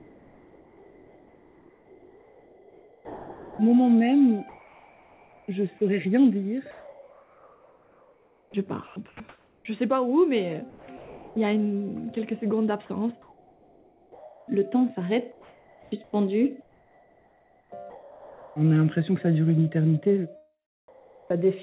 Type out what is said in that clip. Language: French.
moment même, je saurais rien dire. Je pars un peu. Je sais pas où, mais euh, il y a une, quelques secondes d'absence. Le temps s'arrête, suspendu. On a l'impression que ça dure une éternité. Ça défie